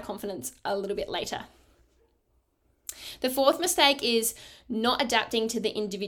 confidence a little bit later. The fourth mistake is not adapting to the individual